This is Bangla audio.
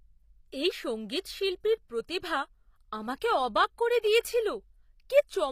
এই সঙ্গীতশিল্পীর প্রতিভা আমাকে অবাক করে দিয়েছিল। কি